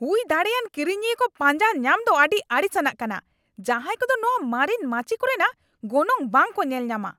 ᱦᱩᱭ ᱫᱟᱲᱮᱭᱟᱱ ᱠᱤᱨᱤᱧᱤᱭᱟᱹ ᱠᱚ ᱯᱟᱸᱡᱟ ᱧᱟᱢ ᱫᱚ ᱟᱹᱰᱤ ᱟᱹᱲᱤᱥᱟᱱᱟᱜ ᱠᱟᱱᱟ ᱡᱟᱦᱟᱭ ᱠᱚᱫᱚ ᱱᱚᱶᱟ ᱢᱟᱨᱮᱱ ᱢᱟᱹᱪᱤ ᱠᱚᱨᱮᱱᱟᱜ ᱜᱚᱱᱚᱝ ᱵᱟᱝᱠᱚ ᱧᱮᱞᱧᱟᱢᱟ ᱾